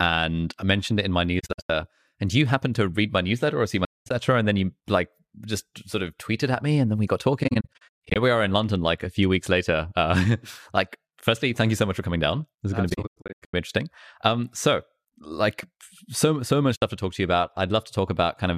and I mentioned it in my newsletter. And you happened to read my newsletter or see my newsletter, and then you like just sort of tweeted at me, and then we got talking, and here we are in London, like a few weeks later. Uh, like, firstly, thank you so much for coming down. This is going to be it's going to be interesting. Um, so like so so much stuff to talk to you about. I'd love to talk about kind